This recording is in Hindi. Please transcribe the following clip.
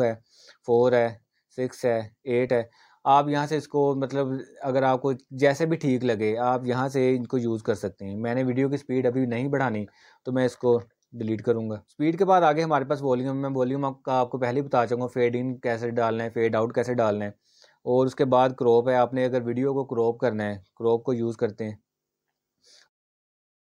है फोर है सिक्स है एट है आप यहाँ से इसको मतलब अगर आपको जैसे भी ठीक लगे आप यहाँ से इनको यूज़ कर सकते हैं मैंने वीडियो की स्पीड अभी नहीं बढ़ानी तो मैं इसको डिलीट करूँगा स्पीड के बाद आगे हमारे पास वॉल्यूम मैं वॉल्यूम आपका आपको पहले ही बता चाहूँगा फेड इन कैसे डालना है फेड आउट कैसे डालना है और उसके बाद क्रॉप है आपने अगर वीडियो को क्रॉप करना है क्रॉप को यूज़ करते हैं अगर आपने इसको क्रॉप